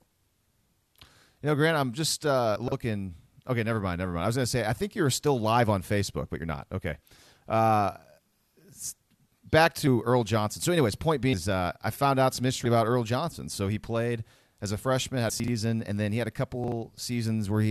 You know, Grant, I'm just uh, looking. Okay, never mind, never mind. I was going to say, I think you're still live on Facebook, but you're not. Okay. Uh, back to Earl Johnson. So, anyways, point being is uh, I found out some history about Earl Johnson. So he played – as a freshman, had season, and then he had a couple seasons where